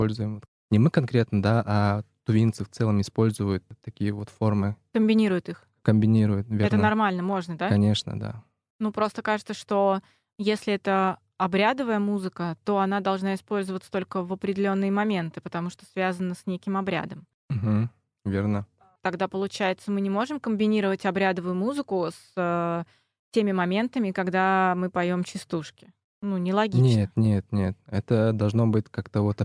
используем не мы конкретно, да, а тувинцы в целом используют такие вот формы. Комбинируют их. Комбинируют, верно. Это нормально, можно, да? Конечно, да. Ну, просто кажется, что если это обрядовая музыка, то она должна использоваться только в определенные моменты, потому что связана с неким обрядом. Угу, верно. Тогда, получается, мы не можем комбинировать обрядовую музыку с э, теми моментами, когда мы поем частушки. Ну, нелогично. Нет, нет, нет. Это должно быть как-то вот